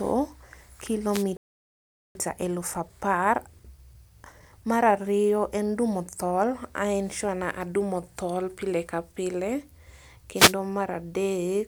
kilomita eluf apar. Mar ariyo en dumo tol aneno ni adumo tol pile ka pile kendo mar adek